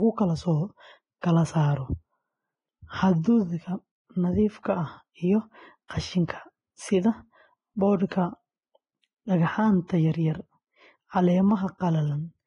kala saaro hadhuudhka nadiifka ah iyo qashinka sida boodhka, dhagxaanta yaryar, caleemaha qalalan